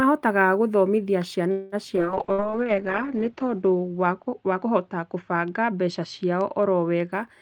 nĩmahotaga gũthomithia ciana ciao oro wega, nĩ tondũ wakũ, wakũhota kũbanga mbeca ciao oro wega